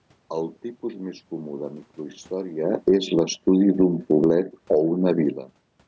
El tipus més comú de microhistòria és l'estudi d'un poblet o una vila.